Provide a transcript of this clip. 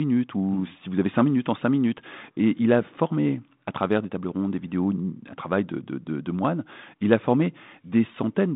minute ou si vous avez 5 minutes, en 5 minutes. Et il a formé à travers des tables rondes, des vidéos, un travail de, de, moine. Il a formé des centaines